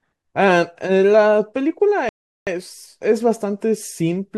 Ah, eh, la película es, es bastante simple